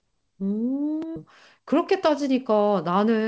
음, 그렇게 따지니까 나는